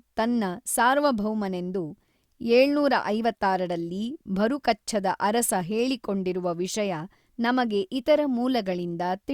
ತನ್ನ ಸಾರ್ವಭೌಮನೆಂದು ಏಳುನೂರ ಐವತ್ತಾರರಲ್ಲಿ ಭರುಕಚ್ಛದ ಅರಸ ಹೇಳಿಕೊಂಡಿರುವ ವಿಷಯ ನಮಗೆ ಇತರ ಮೂಲಗಳಿಂದ